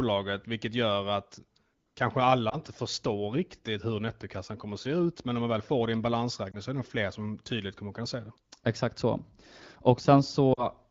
bolaget vilket gör att kanske alla inte förstår riktigt hur nettokassan kommer att se ut. Men när man väl får det i en balansräkning så är det nog fler som tydligt kommer att kunna se det. Exakt så. Och sen så